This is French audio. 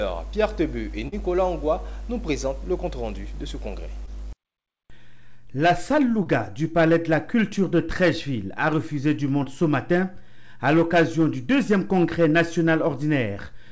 Pierre Tebeu et Nicolas Angois nous présentent le compte-rendu de ce congrès. La salle Louga du Palais de la Culture de Trècheville a refusé du monde ce matin à l'occasion du deuxième congrès national ordinaire